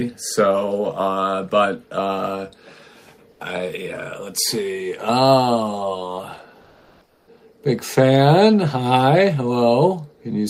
So, uh, but I, yeah, let's see. Oh. Big fan. Hi. Hello. Can you